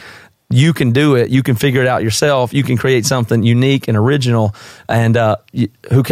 you can do it you can figure it out yourself you can create something unique and original and uh, who